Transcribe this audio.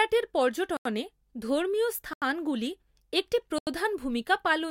পর্যটনে ধর্মীয় স্থানগুলি একটি প্রধান ভূমিকা পালন